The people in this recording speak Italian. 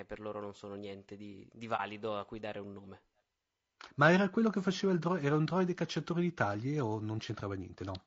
per loro non sono niente di, di valido a cui dare un nome. Ma era quello che faceva il droide? Era un droide cacciatore di taglie o non c'entrava niente? No?